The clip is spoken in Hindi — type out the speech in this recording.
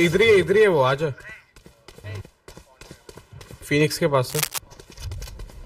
इधर ही है इधर ही है वो आ जा फिनिक्स के पास है